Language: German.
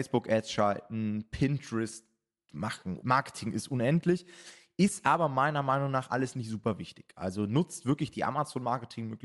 Facebook-Ads schalten, Pinterest machen. Marketing ist unendlich. Ist aber meiner Meinung nach alles nicht super wichtig. Also nutzt wirklich die Amazon-Marketing-Möglichkeiten.